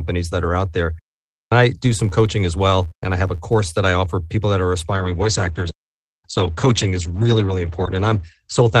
companies that are out there. I do some coaching as well. And I have a course that I offer people that are aspiring voice actors so coaching is really, really important. And I'm so